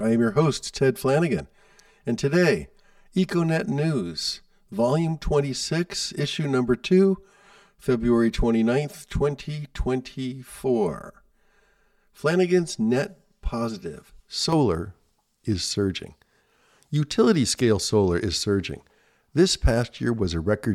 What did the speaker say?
I am your host, Ted Flanigan, and today, EcoNet News, Volume 26, Issue Number 2, February 29th, 2024. Flanigan's net positive. Solar is surging. Utility scale solar is surging. This past year was a record